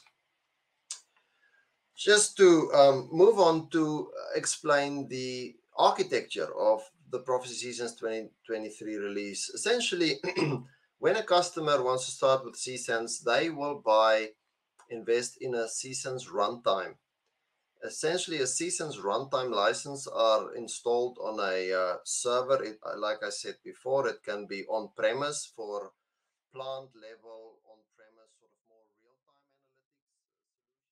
Just to um, move on to explain the architecture of the Prophecy Seasons 2023 release. Essentially, when a customer wants to start with CSense, they will buy, invest in a CSense runtime essentially a CSense runtime license are installed on a uh, server. It, uh, like I said before, it can be on-premise for plant level, on-premise sort of more real-time analytics uh, solutions.